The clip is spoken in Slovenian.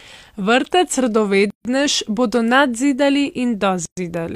Vrtec Radovednež bodo nadzidali in dozidali.